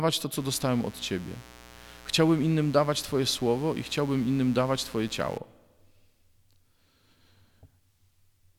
dawać to, co dostałem od ciebie. Chciałbym innym dawać Twoje słowo i chciałbym innym dawać Twoje ciało.